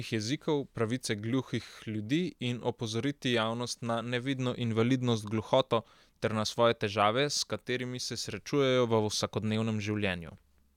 jezikov, pravice gluhih ljudi in opozoriti javnost na nevidno invalidnost gluhoto ter na svoje težave, s katerimi se srečujejo v vsakodnevnem življenju.